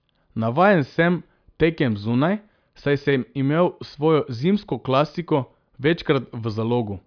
Navajen sem tekem zunaj, saj sem imel svojo zimsko klasiko večkrat v Zalogu.